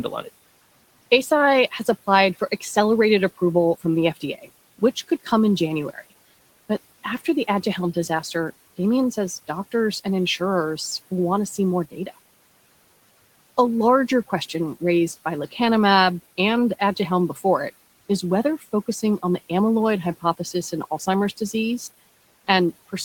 on it. Eisai has applied for accelerated approval from the FDA, which could come in January. But after the Aduhelm disaster, Damian says doctors and insurers will want to see more data. A larger question raised by lecanemab and Aduhelm before it is whether focusing on the amyloid hypothesis in Alzheimer's disease and